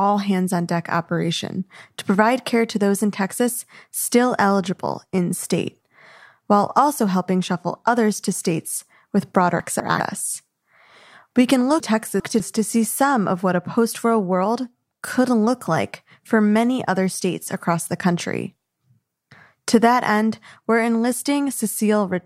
all hands on deck operation to provide care to those in Texas still eligible in state, while also helping shuffle others to states with broader access. We can look to Texas to see some of what a post Roe world could look like for many other states across the country. To that end, we're enlisting Cecile